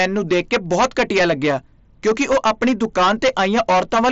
ਨੂੰ ਦੇਖ ਕੇ ਬਹੁਤ ਘਟੀਆ ਲੱਗਿਆ ਕਿਉਂਕਿ ਉਹ ਆਪਣੀ ਦੁਕਾਨ 'ਤੇ ਆਈਆਂ ਔਰਤਾਂ ਵੱਲ